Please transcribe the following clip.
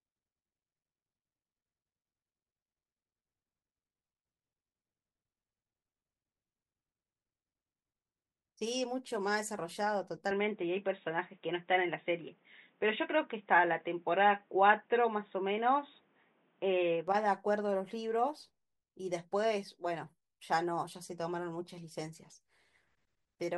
Sí, mucho más desarrollado totalmente y hay personajes que no están en la serie. Pero yo creo que está la temporada 4 más o menos eh, va de acuerdo a los libros y después, bueno, ya no, ya se tomaron muchas licencias. Pero